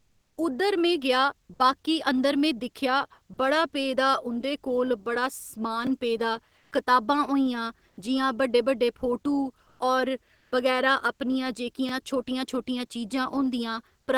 उद्धर में गेआ बाकी अंदर में दिक्खेआ बड़ा पेदा उं'दे कोल बड़ा समान पेदा कताबां होइआं जि'यां बड़े बड़े फोटू और बगैरा अपनियां जेह्कियां छोटियां छोटियां चीजां होंदियां